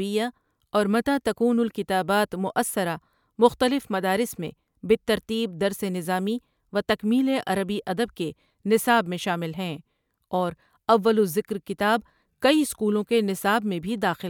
اور متی تكون الكتابات مؤثرة مختلف مدارس میں بالترتیب درس نظامی و تکمیلِ عربی ادب کے نصاب میں شامل ہیں اور اول الذکر کتاب کئی اسکولوں کے نصاب میں بھی داخل